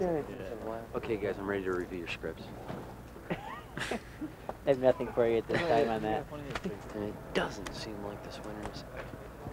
Okay, guys, I'm ready to review your scripts. I have nothing for you at this time on that. and it doesn't seem like this winter is...